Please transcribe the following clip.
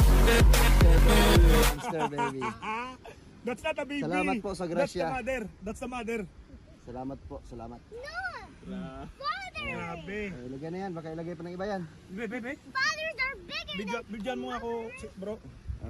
That's not a baby. Salamat po sa Gracia. That's the mother. That's the mother. Salamat po, salamat. No! Father! Grabe. Uh, ilagay na yan, baka ilagay pa ng iba yan. Bebe, bebe. Fathers are bigger Bigla, than Bigyan mo ako, bro.